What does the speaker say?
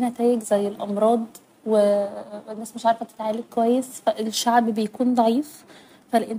نتايج زي الأمراض و الناس مش عارفة تتعالج كويس ف الشعب بيكون ضعيف ف الإنتاج